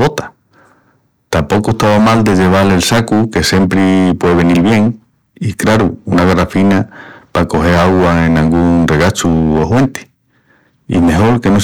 botas. Tapocu estava mal de lleval el sacu que siempri puei venil bien i, craru, una garrafina pa cogel augua en angún regachu o huenti. I mejol que no